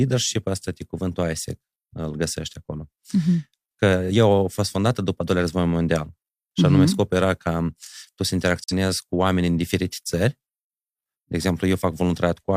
leadership, asta e cuvântul ISEC, îl găsești acolo. Uh-huh. Că eu a fost fondată după doilea război mondial. Și anume uh-huh. scopul era ca tu să interacționezi cu oameni în diferite țări de exemplu, eu fac voluntariat cu